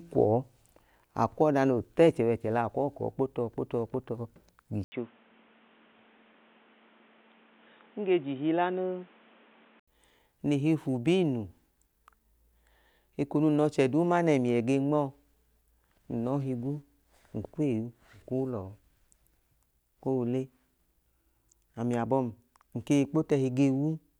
kwu ọọ. A kwu ọda noo tẹchẹ wa ẹchẹ liya a, a kwu ọọ kpo tọ, kpo tọ kpo tọ gicho. Ng ge je ihi la noo. Ng lẹ ihi fu ba inu, eko duu num lẹ ọchẹ duu ma nẹ ẹmiyẹ ge nmo ọọ, ng lọọ higwu, ng kwu ee u ng kwuu lọọ koo le. Ami abọm, ng ke i kpo tu ẹhi ge wu.